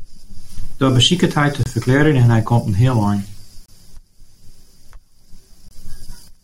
Dat besiket hy te ferklearjen en hy komt in heel ein.